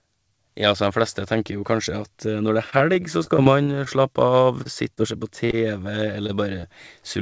Ja, så dem fleste tenker jo kanskje at når det er helg så skal man slappe av, sitte og se på TV eller bare sulle